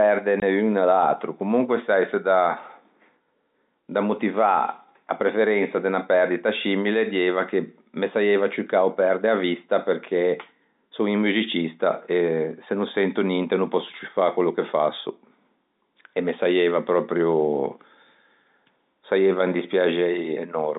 perde né l'un né l'atro comunque s'aise da motivâ a preferensa de 'na perdita scimile dieiva che me saieiva ciù cao perde a vista perché son un muxicista e se no sento ninte no pòsso ciù fâ quello che fasso e me saieiva proprio saieiva un despiaxei enorme